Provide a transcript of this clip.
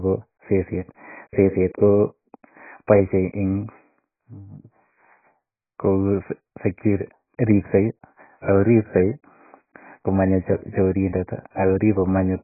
ko seseet, seseet ko paishe ing' ko uu sek- sekyuri ripsei, ak ko ripsei komanyo cho- chorindet ako ripe komanyo